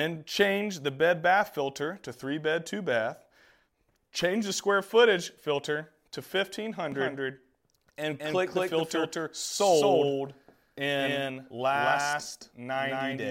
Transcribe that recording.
then change the bed bath filter to 3 bed, 2 bath, change the square footage filter to 1500 and click the filter sold in last 90